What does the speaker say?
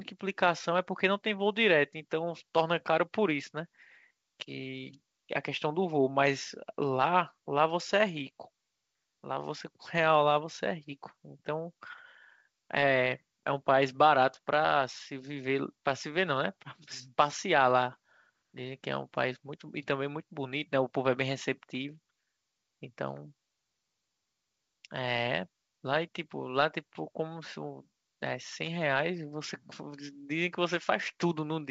única implicação é porque não tem voo direto, então torna caro por isso, né? Que é a questão do voo, mas lá, lá você é rico. Lá você com real, lá você é rico. Então, é é um país barato para se viver, para se ver não, né? Para passear lá. Dizem que é um país muito e também muito bonito, né? O povo é bem receptivo. Então, É, lá e tipo, lá tipo, como se um- é, 100 reais, você dizem que você faz tudo no